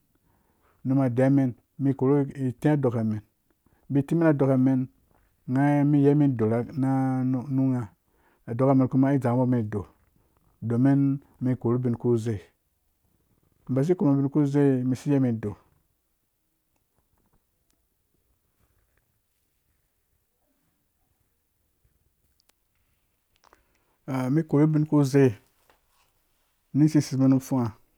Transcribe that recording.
unum adeiwa men man itia dos kamen, bai tii mn a dokamen. men yei men idor ru ngha. adokamen kuma ai dzaa umbo men idor. domin umen korhu ubinku zei, uba si korhu men ubin ku zei si yeimen idor umen koru ubin ku zei mi sisei men nu pfunga.